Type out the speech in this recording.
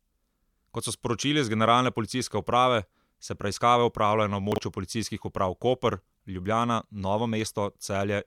Kot so sporočili z Generalne policijske uprave, se preiskave opravljajo na območju policijskih uprav Koper, Ljubljana, Novo mesto, Celje